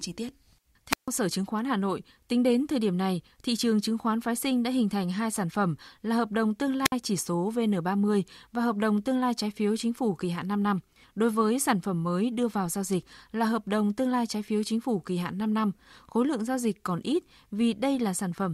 chi tiết. Sở Chứng khoán Hà Nội, tính đến thời điểm này, thị trường chứng khoán phái sinh đã hình thành hai sản phẩm là hợp đồng tương lai chỉ số VN30 và hợp đồng tương lai trái phiếu chính phủ kỳ hạn 5 năm. Đối với sản phẩm mới đưa vào giao dịch là hợp đồng tương lai trái phiếu chính phủ kỳ hạn 5 năm, khối lượng giao dịch còn ít vì đây là sản phẩm